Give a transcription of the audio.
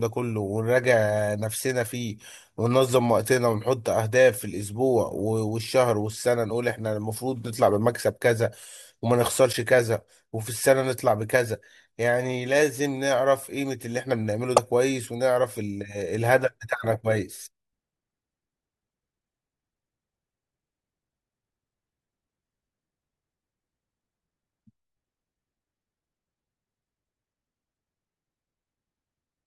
ده كله ونراجع نفسنا فيه وننظم وقتنا ونحط اهداف في الاسبوع و- والشهر والسنة نقول احنا المفروض نطلع بمكسب كذا وما نخسرش كذا وفي السنة نطلع بكذا يعني لازم نعرف قيمة اللي احنا بنعمله كويس ونعرف ال- الهدف بتاعنا كويس